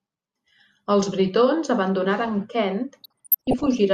Els britons abandonaren Kent i fugiren